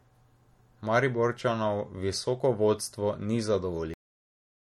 Mariborčanov visoko vodstvo ni zadovoljilo.